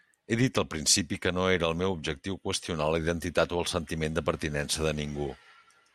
He dit al principi que no era el meu objectiu qüestionar la identitat o el sentiment de pertinença de ningú.